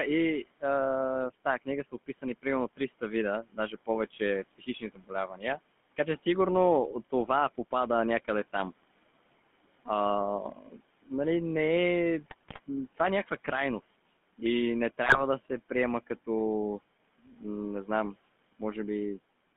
и а, в тази книга са описани примерно 300 вида, даже повече психични заболявания. Така че сигурно това попада някъде там. А, нали, не е... Това е някаква крайност и не трябва да се приема като, не знам, може би